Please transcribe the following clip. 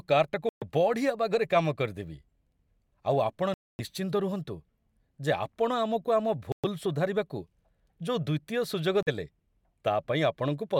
କାର୍‌ଟାକୁ ବଢ଼ିଆ ବାଗରେ କାମ କରିଦେବି, ଆଉ ଆପଣ ନିଶ୍ଚିନ୍ତ ରୁହନ୍ତୁ ଯେ ଆପଣ ଆମକୁ ଆମ ଭୁଲ୍ ସୁଧାରିବାକୁ ଯୋଉ ଦ୍ୱିତୀୟ ସୁଯୋଗ ଦେଲେ, ତା' ପାଇଁ ଆପଣଙ୍କୁ